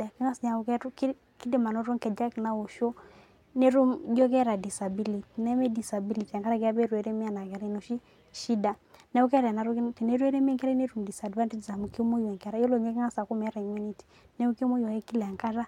keidim anoto inkejek naosho, nitum iijo keeta disability neme disability tenkaraki aapa eitu eremi eena kerai iina ooshi shida. Teneitu eremi enkerai netum disadvantage amuu kemueu enkerai keng'as aaku meeta immunity